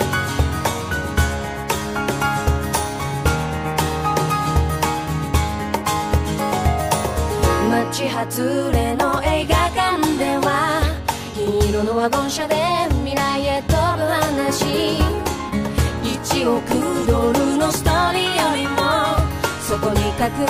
街外れの映画館では銀色のワゴン車で未来へ飛ぶ話1億ドルのストーリーよりもそこに隠